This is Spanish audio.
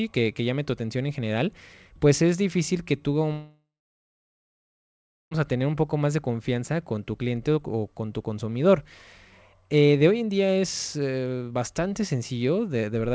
sí, que, llame tu atención en general, pues es difícil que tú como a tener un poco más de confianza con tu cliente o con tu consumidor. Eh, de hoy en día es eh, bastante sencillo, de, verdad